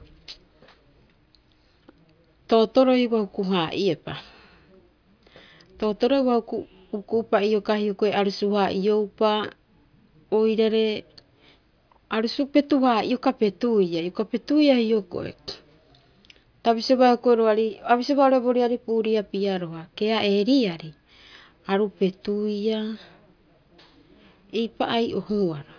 tootoroi ua huku- haa'iepa, tootoroi ua huku huku'upa hioko'i arusu- haa'ioupa oirare, arusu petu- haa, ioka petuia ioka petuia hioko'i. Ta bisiobaa hioko'i roari, a bisiobaa oo'ore bo riari puuriapiaroha. Kea'ee riari, aru petuiia eipa ai'ohuara.